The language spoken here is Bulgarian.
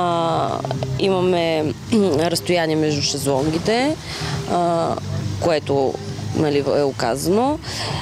А, имаме разстояние между шезлонгите, а, което нали, е оказано.